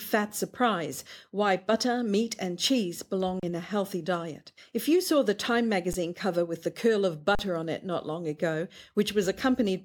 Fat Surprise, Why Butter, Meat and Cheese Belong in a Healthy Diet. If you saw the Time magazine cover with the curl of butter on it not long ago, which was accompanied